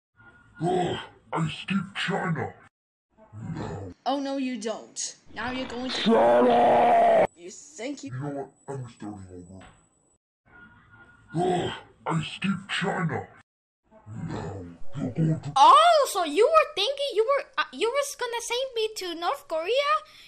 Ugh, I skip China. No. Oh no, you don't. Now you're going to. Shut up! You think you. You know what? I'm starting over. Ugh, I skip China. No. You're going to. Oh, so you were thinking you were uh, you were gonna send me to North Korea?